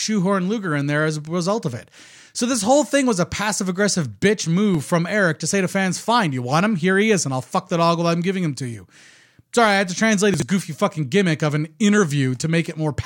shoehorn Luger in there as a result of it. So this whole thing was a passive aggressive bitch move from Eric to say to fans, fine, you want him? Here he is, and I'll fuck the dog while I'm giving him to you. Sorry, I had to translate his goofy fucking gimmick of an interview to make it more